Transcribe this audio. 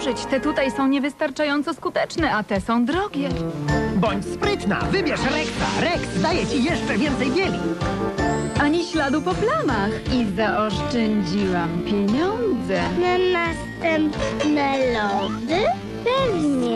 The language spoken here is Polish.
użyć? Te tutaj są niewystarczająco skuteczne, a te są drogie. Bądź sprytna, wybierz Rexa. Rex daje ci jeszcze więcej bieli. Ani śladu po plamach. I zaoszczędziłam pieniądze. Na następne lody? Pewnie.